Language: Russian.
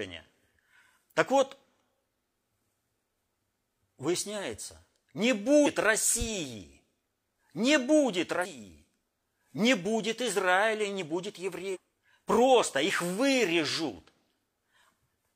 Так вот, выясняется, не будет России, не будет России, не будет Израиля, не будет евреев. Просто их вырежут.